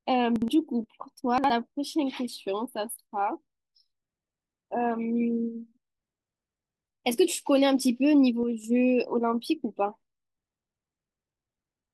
Euh, du coup, pour toi, la prochaine question, ça sera... euh, est-ce que tu connais un petit peu niveau Jeux olympiques ou pas?